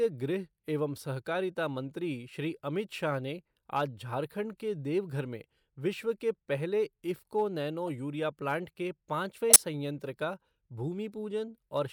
गृह एवं सहकारिता मंत्री श्री अमित शाह ने आज झारखण्ड के देवघर में विश्व के पहले इफ़को नैनो यूरिया प्लांट के पांचवें सयंत्र का भूमिपूजन और